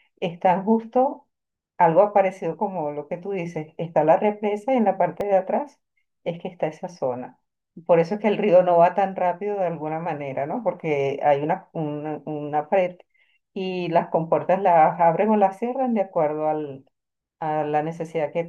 están justo algo parecido como lo que tú dices. Está la represa y en la parte de atrás es que está esa zona. Por eso es que el río no va tan rápido de alguna manera, ¿no? Porque hay una, una, una pared y las compuertas las abren o las cierran de acuerdo al a la necesidad que